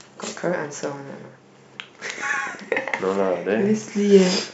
got correct answer [one] or not eh let's see eh